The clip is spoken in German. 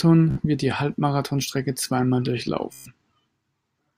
wird die Halbmarathonstrecke zweimal durchlaufen.